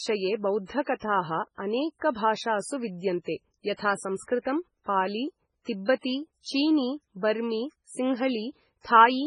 विषये बौद्धकथाः अनेकभाषासु विद्यन्ते, यथा संस्कृतं, पाली, तिब्बती, चीनी, बर्मी, सिंहली, थाई,